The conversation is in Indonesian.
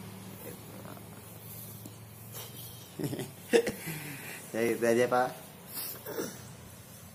gitu. ya itu aja pak